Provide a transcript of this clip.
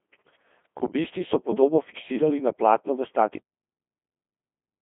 Kubisti so podobo fiksirali na platno v statični